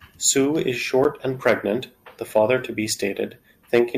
"Sue is short and pregnant", the father-to-be stated, thinking